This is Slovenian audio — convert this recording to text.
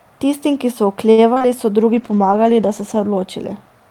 Tistim, ki so oklevali, so drugi pomagali, da so se odločili.